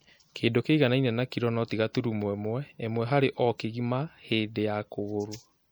Kĩndũ kĩiganaine na kiro noti gaturumo ĩmwe, ĩmwe harĩ o kĩgima hĩndĩ ya kũgũrũ